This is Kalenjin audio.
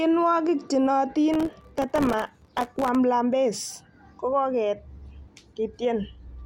Tienwogik che nootin "tetema" ak "wamlambezi"kokeet kitien .